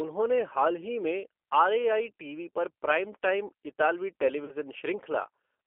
उन्होंने हाल ही में आरएआई टीवी पर प्राइम टाइम इतालवी टेलीविजन श्रृंखला,